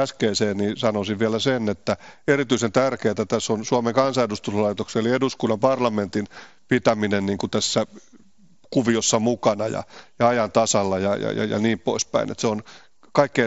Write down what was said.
äskeiseen, niin sanoisin vielä sen, että erityisen tärkeää tässä on Suomen kansanedustuslaitoksen eli eduskunnan parlamentin pitäminen niin kuin tässä kuviossa mukana ja, ja ajan tasalla ja, ja, ja niin poispäin. Että se on kaikkein